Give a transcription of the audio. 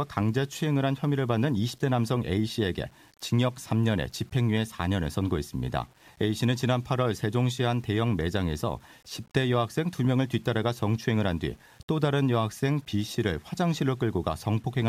강제추행을 한 혐의를 받는 20대 남성 A씨에게 징역 3년에 집행유예 4년을 선고했습니다. A씨는 지난 8월 세종시 한 대형 매장에서 10대 여학생 2명을 뒤따라가 성추행을 한 뒤 또 다른 여학생 B씨를 화장실로 끌고 부부가 성폭행한